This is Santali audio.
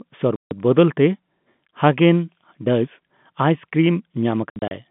ᱥᱚᱨᱵᱚᱛ ᱵᱚᱫᱚᱞ ᱛᱮ ᱦᱟᱜᱮᱱᱼᱰᱟᱡᱥ ᱟᱭᱤᱥ ᱠᱨᱤᱢ ᱧᱟᱢᱟᱠᱟᱫᱟ